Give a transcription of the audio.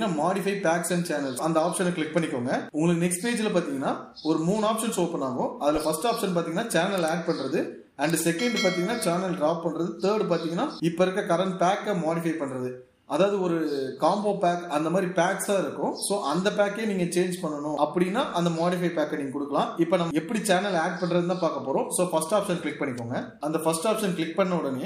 modify packs and channels அந்த ஆப்ஷனை click பண்ணிக்கோங்க உங்களுக்கு நெக்ஸ்ட் பேஜில் பார்த்தீங்கன்னா ஒரு மூணு ஆப்ஷன்ஸ் ஓப்பன் ஆகும் அதில் ஃபர்ஸ்ட் ஆப்ஷன் பார்த்தீங்கன்னா சேனல் ஆட் பண்ணுறது அண்ட் செகண்ட் பார்த்தீங்கன்னா சேனல் ட்ராப் பண்ணுறது தேர்ட் பார்த்தீங்கன்னா இப்போ இருக்க கரண்ட் பேக்கை மாடிஃபை பண்ணுறது அதாவது ஒரு காம்போ பேக் அந்த மாதிரி பேக்ஸாக இருக்கும் ஸோ அந்த பேக்கே நீங்கள் சேஞ்ச் பண்ணணும் அப்படின்னா அந்த மாடிஃபை பேக்கை நீங்கள் கொடுக்கலாம் இப்போ நம்ம எப்படி சேனல் ஆட் பண்ணுறதுன்னு தான் பார்க்க போகிறோம் ஸோ ஃபஸ்ட் ஆப்ஷன் கிளிக் பண்ணிக்கோங்க அந்த ஃபஸ்ட் ஆப்ஷன் கிளிக் பண்ண உடனே